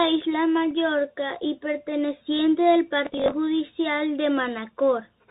la isla Mallorca y perteneciente al partido judicial de Manacor.